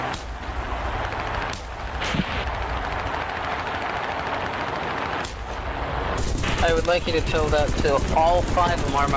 I would like you to tell that to all five of them are